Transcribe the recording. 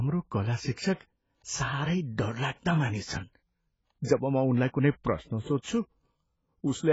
हाम्रो कला शिक्षक साह्रै डरलाग्दा मानिस छन्। जब म उनलाई कुनै प्रश्न सोध्छु, उसले